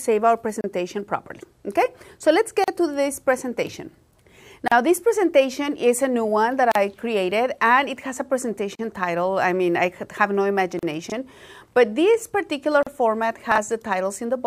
save our presentation properly. Okay, so let's get to this presentation. Now this presentation is a new one that I created and it has a presentation title. I mean, I have no imagination, but this particular format has the titles in the